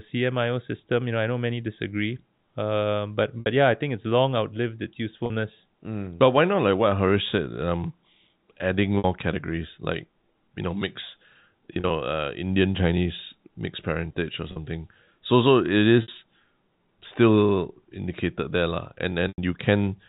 CMIO system. You know, I know many disagree. Uh, but but yeah, I think it's long outlived its usefulness. Mm. But why not like what Harish said, um, adding more categories like you know mix you know, uh, Indian Chinese mixed parentage or something. So so it is still indicated there lah. And and you can